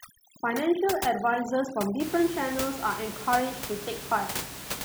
financial advisers from different channels are encouraged to take part